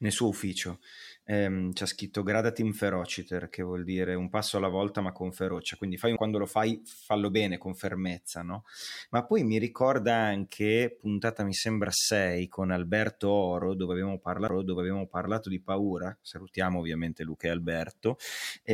nel suo ufficio, ehm, c'è scritto gradatim ferociter, che vuol dire un passo alla volta ma con ferocia. Quindi fai un quando lo fai fallo bene, con fermezza, no? Ma poi mi ricorda anche, puntata mi sembra 6, con Alberto Oro, dove abbiamo parlato di paura, salutiamo ovviamente Luca e Alberto,